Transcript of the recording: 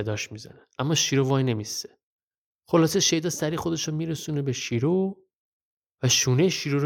صداش میزنه اما شیرو وای نمیسته خلاصه شیدا سری خودش رو میرسونه به شیرو و شونه شیرو رو